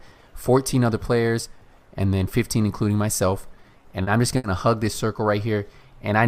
14 other players and then 15 including myself. And I'm just going to hug this circle right here. And I